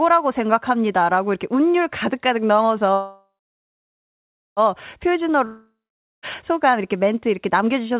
최고라고 생각합니다라고 이렇게 운율 가득가득 넘어서 표준어로 소감 이렇게 멘트 이렇게 남겨주셔서